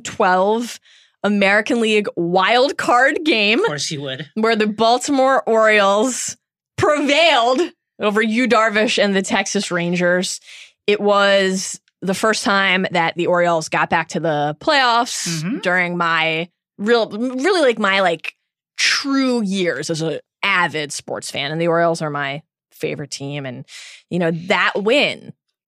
2012 American League wild card game. Of course you would. Where the Baltimore Orioles prevailed over Yu Darvish and the Texas Rangers. It was the first time that the Orioles got back to the playoffs mm-hmm. during my real really like my like true years as an avid sports fan and the Orioles are my favorite team and you know that win